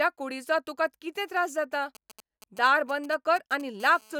कुडीचो तुका कितें त्रास जाता? दार बंद कर आनी लाग